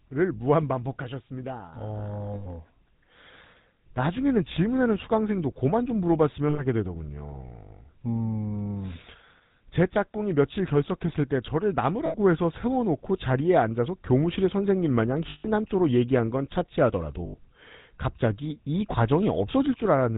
를 무한 반복하셨습니다. 어... 나중에는 질문하는 수강생도 고만 좀 물어봤으면 하게 되더군요. 음... 제 짝꿍이 며칠 결석했을 때 저를 나무라고 해서 세워놓고 자리에 앉아서 교무실의 선생님 마냥 힐난조로 얘기한 건 차치하더라도 갑자기 이 과정이 없어질 줄